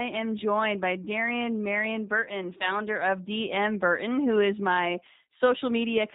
am joined by Darian Marion Burton, founder of DM Burton, who is my social media